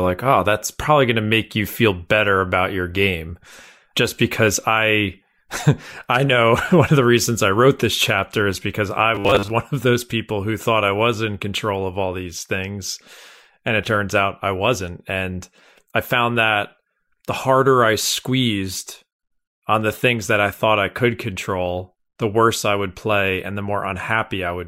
like, oh, that's probably going to make you feel better about your game. Just because I. I know one of the reasons I wrote this chapter is because I was one of those people who thought I was in control of all these things. And it turns out I wasn't. And I found that the harder I squeezed on the things that I thought I could control, the worse I would play and the more unhappy I would